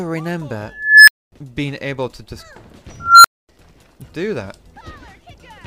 remember being able to just do that.